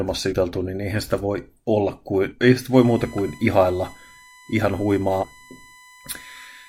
ohjelmassa juteltu, niin eihän sitä voi olla kuin, ei sitä voi muuta kuin ihailla ihan huimaa